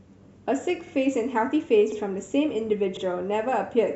a sick face and healthy face from the same individual never appeared